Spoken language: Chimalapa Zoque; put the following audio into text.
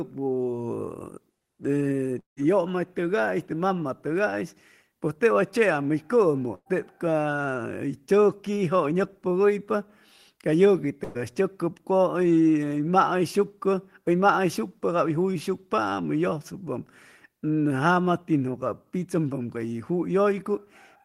yʉpʉ yʉmaytʉgais te mamatʉgais pʉj te way cheam tey cʉmʉ cay tzʉquijʉ hʉy nʉcpʉgʉypa ca yʉquitʉgay hʉy chʉcʉp cosa y hʉy mahʉyshucʉ hʉy mahʉyshucpa cap hʉy juyshucpaam hʉy yʉsucpaam jamintinjʉ cap pichʉmpaam cay juyʉycuy